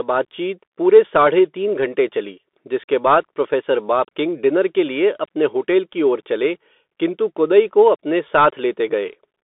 बातचीत, पूरे साढ़े तीन घंटे चली, जिसके बाद, प्रोफ़ेसर बाब किंग, डिनर के लिए, अपने होटेल की और चले, किन्तु, कोदई को, अपने साथ लेते गये